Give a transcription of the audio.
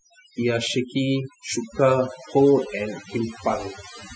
Hiyashi Chuka Pho and Kimbap